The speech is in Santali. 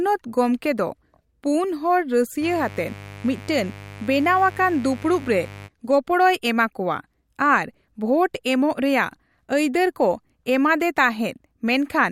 ᱯᱚᱱᱚᱛ ᱜᱚᱢᱠᱮ ᱫᱚ ᱯᱳᱱ ᱦᱚᱲ ᱨᱟᱹᱥᱤᱭᱟᱹ ᱟᱛᱮ ᱢᱤᱫᱴᱟᱝ ᱵᱮᱱᱟᱣ ᱟᱠᱟᱱ ᱫᱩᱯᱩᱲᱩᱯ ᱨᱮ ᱜᱚᱯᱚᱲᱚᱭ ᱮᱢᱟᱼᱠᱚᱣᱟ ᱟᱨ ᱵᱷᱳᱴ ᱮᱢᱚᱜ ᱨᱮᱭᱟᱜ ᱟᱹᱭᱫᱟᱹᱨ ᱠᱚ ᱮᱢᱟᱫᱮ ᱛᱟᱦᱮᱸᱫ ᱢᱮᱱᱠᱷᱟᱱ